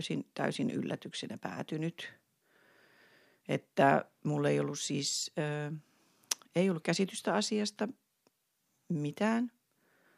täysin, täysin yllätyksenä päätynyt. Että mulla ei ollut siis, äh, ei ollut käsitystä asiasta mitään